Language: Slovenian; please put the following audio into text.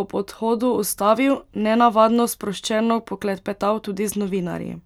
ob odhodu ustavil, nenavadno sproščeno poklepetal tudi z novinarji.